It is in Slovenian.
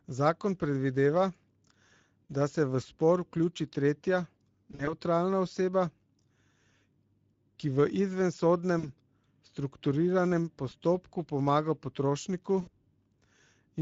Zakon predvideva, da se v spor vključi tretja, nevtralna oseba, ki v izvensodnem, strukturiranem postopku pomaga potrošniku